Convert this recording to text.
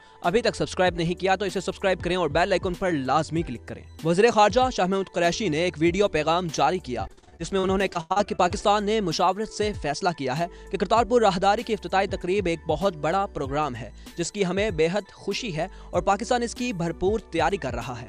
ابھی تک سبسکرائب نہیں کیا تو اسے سبسکرائب کریں اور بیل آئیکن پر لازمی کلک کریں وزیر خارجہ شاہ محمود قریشی نے ایک ویڈیو پیغام جاری کیا جس میں انہوں نے کہا کہ پاکستان نے مشاورت سے فیصلہ کیا ہے کہ کرتارپور راہداری کی افتتاحی تقریب ایک بہت بڑا پروگرام ہے جس کی ہمیں حد خوشی ہے اور پاکستان اس کی بھرپور تیاری کر رہا ہے